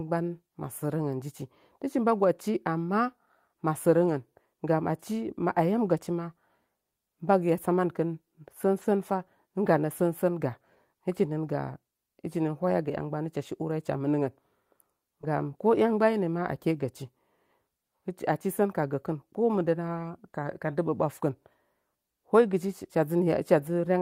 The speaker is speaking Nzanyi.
mə sərəngəu nɗɨchɨ tɨchɨ mɓə gwəɗchɨ əmmə məsərəngən gəm əchɨ mə əyam gəchɨ mə mɓəgɨyə tsəmən kɨn sən sən fə ɨnggənɗ sən gə hɨchɨnɨn gə hɨchɨnɨn hwəyəgə yəmmgɓənə hɨchə urəm hɨch ə mɨngən gəm ko ɨyəmmgɓəɨnə mə əkɨ gə chɨ hɨchɨ əchɨ sən kə gəkɨn ko mɨnɗən mə kə nɗɨsə ɓwəfɨkən hoɨgɨchɨ hɨchə ɗzɨ